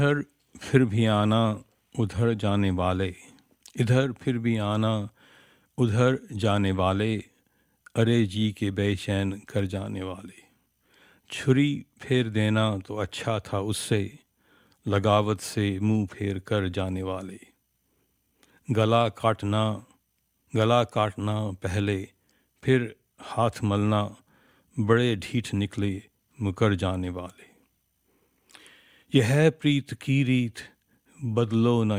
इधर फिर भी आना उधर जाने वाले इधर फिर भी आना उधर जाने वाले अरे जी के बेचैन कर जाने वाले छुरी फेर देना तो अच्छा था उससे लगावत से मुंह फेर कर जाने वाले गला काटना गला काटना पहले फिर हाथ मलना बड़े ढीठ निकले मुकर जाने वाले यह है प्रीत की रीत बदलो ना